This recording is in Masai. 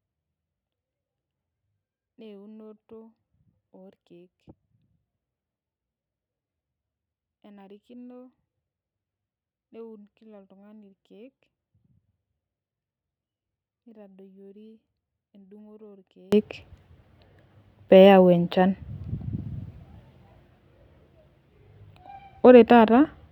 naa eunoto orkeek, kenarikino, neun Kila oltungani irkeek, nitadoyiori edungoto orkeek pee eyau enchan. ore taata